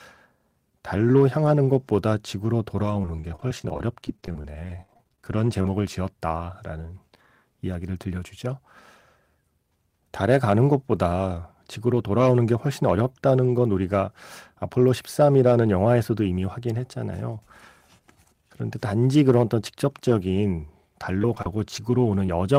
달로 향하는 것보다 지구로 돌아오는 게 훨씬 어렵기 때문에 그런 제목을 지었다라는 이야기를 들려주죠. 달에 가는 것보다 지구로 돌아오는 게 훨씬 어렵다는 건 우리가 아폴로 13이라는 영화에서도 이미 확인했잖아요. 그런데 단지 그런 어떤 직접적인 달로 가고 지구로 오는